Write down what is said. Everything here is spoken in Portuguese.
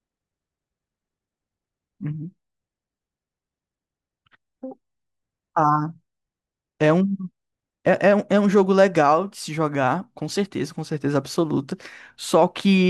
Uhum. Ah, é um, é, é um, é um jogo legal de se jogar, com certeza, com certeza absoluta. Só que